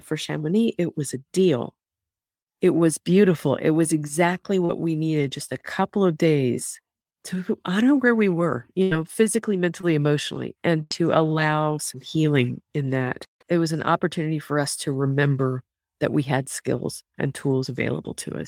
for Chamonix, it was a deal. It was beautiful. It was exactly what we needed just a couple of days to honor where we were, you know, physically, mentally, emotionally, and to allow some healing in that. It was an opportunity for us to remember that we had skills and tools available to